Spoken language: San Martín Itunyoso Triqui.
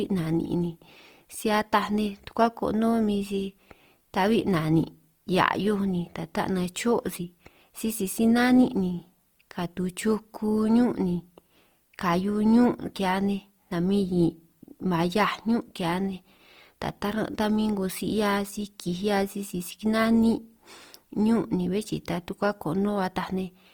na'nin' ni, si ataj nej tukua konoo' min si ta'bi na'nin' hiaj a'hioj ni tata nanj cho' sisi si na'nin' ni katu chuku ñun' ni, kahiu ñun' ki'hia ni namin mahiaj ñun' ki'hia ni, ta taran' ta min 'ngo si hia si kihia sisi si kina'nin' ñun' ni bé chii ta tukua konoo ataj nej,